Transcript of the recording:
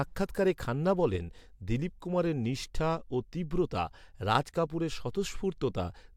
সাক্ষাৎকারে খান্না বলেন, “দিলীপ কুমারের নিষ্ঠা ও তীব্রতা, রাজ কাপুরের স্বতঃস্ফূর্ততা,